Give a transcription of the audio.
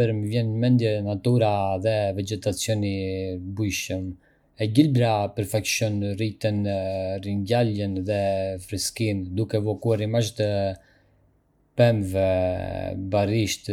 më vjen në mendje natyra dhe vegjetacioni i bujshëm. E gjelbra përfaqëson rritjen, ringjalljen dhe freskinë, duke evokuar imazhe të pemëve, barishtes